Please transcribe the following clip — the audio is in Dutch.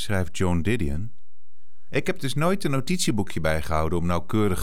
schrijft Joan Didion: Ik heb dus nooit een notitieboekje bijgehouden om nauwkeurig